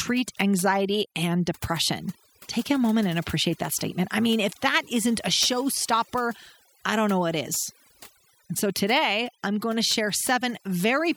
treat anxiety and depression. Take a moment and appreciate that statement. I mean, if that isn't a showstopper, I don't know what is. And so today, I'm going to share seven very